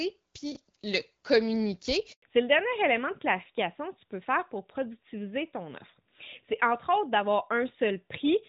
puis le communiquer. C'est le dernier élément de clarification que tu peux faire pour productiviser ton offre. C'est entre autres d'avoir un seul prix